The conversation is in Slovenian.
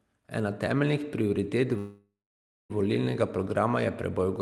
Ena temeljnih prioritet volilnega programa je preboj